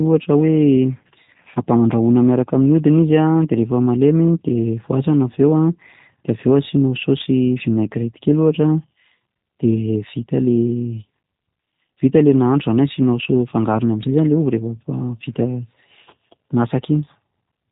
ohatra hoe andrahoana miaraka amin'ny hodiny izy a de refa malemy ve voasana aveo de aveo asinao saosy vinegrety ohatra de vita le vita le nandro, zany hoe asinao fangarony amzay zany le ovy refa vita masaka iny